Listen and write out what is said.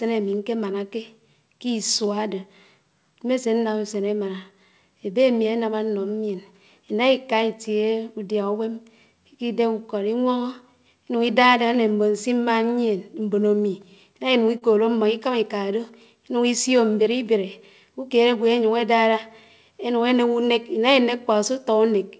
úsén ámi ñkémánáké k'isúá ádó mmésé ñnám úsén émáná, ébémi anám ánnó mién, iná iká itié údiá úwém ikidéb úkód iwónó inún̄ idárá ñne mbón simma n̄yién, mbón ámi iná ínun̄ ikónó ámmó ikámá iká dó, inúñ isoo mbiré ibiré úkéd ágwó ényúñ édárá, énúñ énékùnék, iná inék kwá sútó únék,